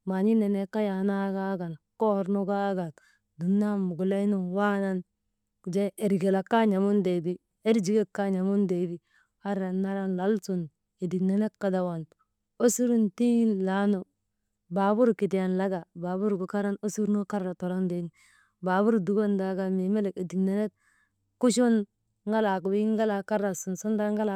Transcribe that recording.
man̰ii nenee kayaa naa kaa kan, kuwar nu kaa kan, dumnan mukulay nun waanan, wujaa erikalak kaa n- amun teeti, erjikek kaa n̰amun tee ti ariyan naran lal sun edik nenek kadawan osurun tiŋin laanu baabur kidiyan laka, baabur gu karan osurnu karra toroŋ tee ti. Baabur dukonandaa kaa mii melek edik nenek kuchun ŋalaa, « hesitation» weyiŋ kara sun sundar ŋalaa